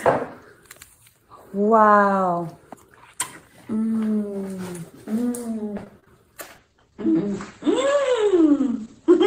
Wow.